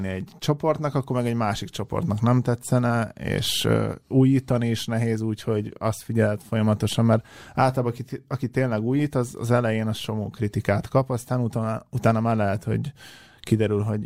egy csoportnak, akkor meg egy másik csoportnak nem tetszene, és újítani is nehéz úgy, hogy azt figyeled folyamatosan, mert általában aki, aki tényleg újít, az, az elején a somó kritikát kap, aztán utána, utána már lehet, hogy kiderül, hogy